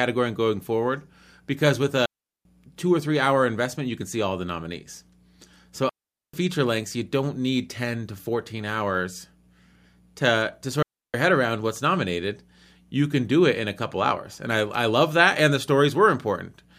category going forward, because with a two or three hour investment, you can see all the nominees. So feature lengths, you don't need ten to fourteen hours to to sort your head around what's nominated. You can do it in a couple hours, and I I love that, and the stories were important.